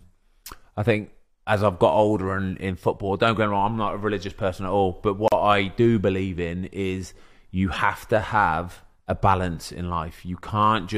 I think as I've got older and in football, don't get me wrong, I'm not a religious person at all. But what I do believe in is you have to have a balance in life. You can't